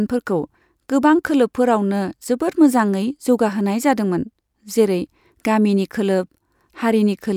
गोबां खोलोबफोरावनो जोबोद मोजाड़ै जौगाहोनाय जादोंमोन, जेरै गामिनि खोलोब, हारिनि